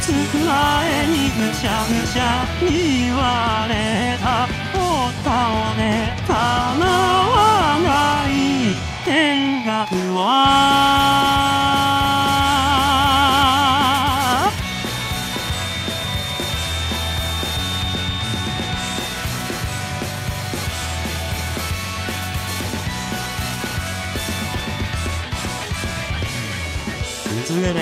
つく前にぐしゃぐしゃ言われたおったくは崩れ